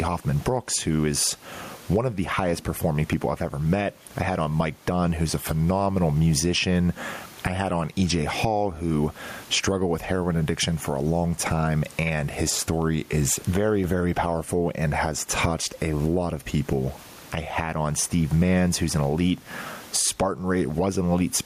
Hoffman Brooks, who is one of the highest performing people I've ever met. I had on Mike Dunn, who's a phenomenal musician. I had on EJ Hall, who struggled with heroin addiction for a long time, and his story is very, very powerful and has touched a lot of people. I had on Steve Manns, who's an elite Spartan race, was an elite